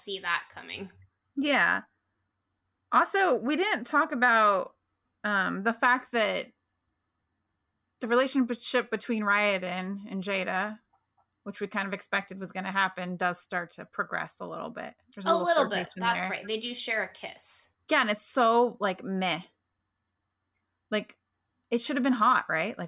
see that coming. Yeah. Also, we didn't talk about um, the fact that the relationship between Ryodan and Jada, which we kind of expected was going to happen, does start to progress a little bit. There's a, a little, little bit. That's there. right. They do share a kiss. Yeah, and it's so like meh. Like it should have been hot, right? Like